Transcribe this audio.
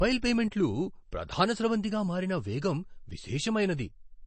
Mobile పేమెంట్లు ప్రధాన స్రవంతిగా మారిన వేగం విశేషమైనది.